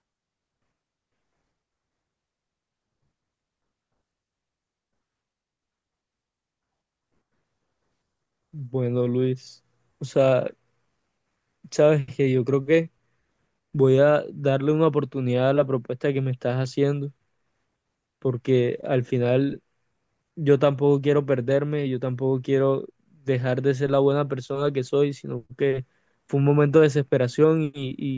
Bueno, Luis, o sea, sabes que yo creo que voy a darle una oportunidad a la propuesta que me estás haciendo, porque al final yo tampoco quiero perderme, yo tampoco quiero dejar de ser la buena persona que soy, sino que fue un momento de desesperación y, y-